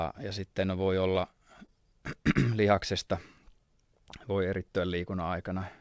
ja sitten no, voi olla lihaksesta, voi erittyä liikunnan aikana